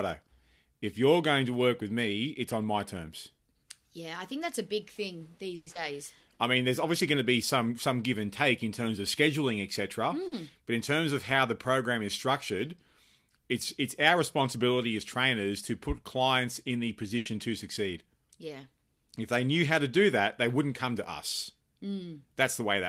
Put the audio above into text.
if you're going to work with me, it's on my terms. Yeah, I think that's a big thing these days. I mean, there's obviously going to be some some give and take in terms of scheduling, etc. Mm. But in terms of how the program is structured, it's it's our responsibility as trainers to put clients in the position to succeed. Yeah. If they knew how to do that, they wouldn't come to us. Mm. That's the way that